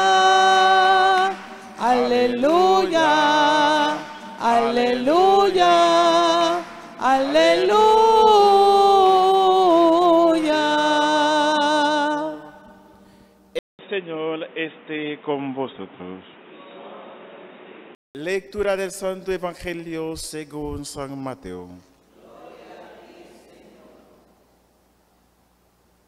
aleluya, aleluya, aleluya. El Señor esté con vosotros. Lectura del Santo Evangelio según San Mateo.